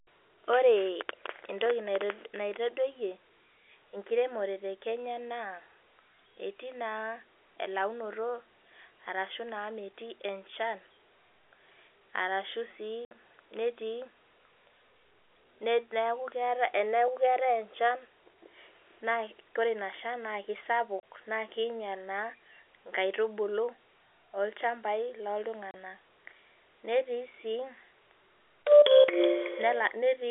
Ore entoki naitodoiye enkiremore te Kenya naa etii naa elaunoto arashu naa metii enchan, arashu sii netii enaaku keatae enchan naa kore inashan naa kesapuk naa keinyal naa Inkaitubulu loo ilchambai looltungana . Neti sii nela ,netui